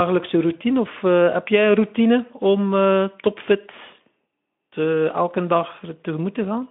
dagelijkse routine of eh, heb jij een routine om uh, topfit te, elke dag tegemoet te gaan?